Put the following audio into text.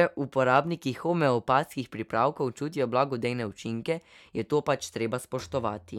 uporabniki homeopatskih pripravkov čutijo blagodejne učinke, je to pač treba spoštovati.